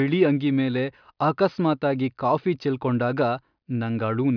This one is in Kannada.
ಬಿಳಿ ಅಂಗಿ ಮೇಲೆ ಅಕಸ್ಮಾತ್ತಾಗಿ ಕಾಫಿ ಚೆಲ್ಕೊಂಡಾಗ ನಂಗ್ ಅಳುನೇ